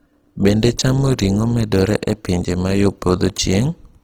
Bende chamo ring’o medore e pinje ma yo podho chieng’?